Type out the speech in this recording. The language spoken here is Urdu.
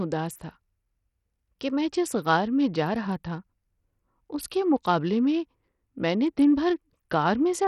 اداس تھا کہ میں جس غار میں جا رہا تھا اس کے مقابلے میں میں نے دن بھر کار میں